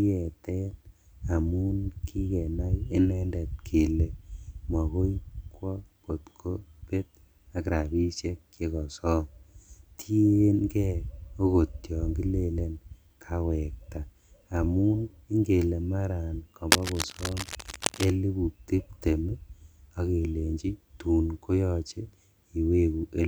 keyeten amun kikenai inendet kele mokoi kwo kotkobet ak rabishek chekosom tiengee okot yon kilelen kawekta amun ingele maran kobokosom elipu tiptem ii ok kelenjin tun koyoche iweku